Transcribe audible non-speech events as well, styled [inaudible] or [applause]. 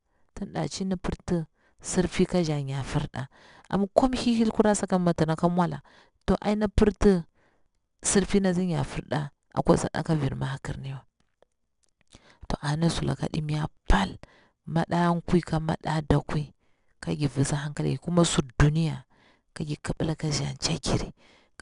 Tin daci ndi pirti sirpi ka za nya furda, amma komi hilhil kura sakan ma tsana ka mwda to ai nɗa pirti sirpi natsi nya fur ɗa akwa sadaka vir makir ni wa, [hesitation] to ana sulaɗi mnya pal maɗa nkwi ka maɗa dakwui ka gir vitsi hankala jiri ƙuma sur duriya kagir kiɓila ka za ncagir,